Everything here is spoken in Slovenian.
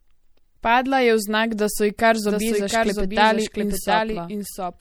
Padla je vznak, da so ji kar zobje zašklepetali, in sopla.